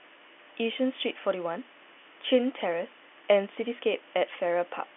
Yishun Street forty one Chin Terrace and Cityscape at Farrer Park